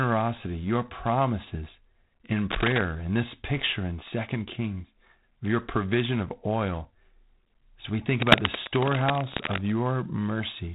generosity, your promises in prayer, in this picture in Second Kings, of your provision of oil as we think about the storehouse of your mercy